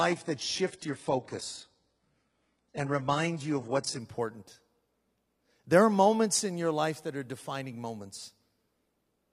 life that shift your focus and remind you of what's important. There are moments in your life that are defining moments.